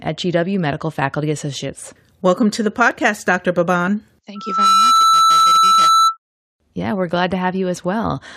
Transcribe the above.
at GW Medical Faculty Associates. Welcome to the podcast, Dr. Baban. Thank you very much. It's my pleasure to be here. Yeah, we're glad to have you as well.